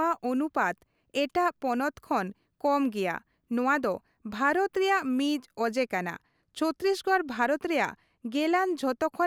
ᱚᱱᱩᱯᱟᱛ ᱮᱴᱟᱜ ᱯᱚᱱᱚᱛ ᱠᱷᱚᱱ ᱠᱚᱢ ᱜᱮᱭᱟ ᱱᱚᱣᱟ ᱫᱚ ᱵᱷᱟᱨᱚᱛ ᱨᱮᱭᱟᱜ ᱢᱤᱫ ᱚᱡᱮ ᱠᱟᱱᱟ ᱪᱷᱚᱛᱛᱤᱥᱜᱚᱲ ᱵᱷᱟᱨᱚᱛ ᱨᱮᱭᱟᱜ ᱜᱮᱞᱟᱱ ᱡᱚᱛᱚᱠᱷᱚᱱ